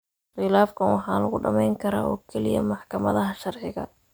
Khilaafkan waxa lagu dhamayn karaa oo keliya maxkamadaha sharciga.